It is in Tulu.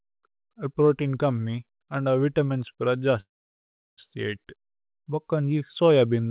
പ്രോതേഇന് കമ്മി। അന്ദ വിതമിന്സ് പുര ജസ്ഥി ഏതു ഭോക്കോന്ജി സോയബേഅനുധു।